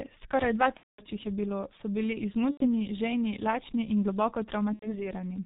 skoraj dva tisoč jih je bilo, so bili izmučeni, žejni, lačni in globoko travmatizirani.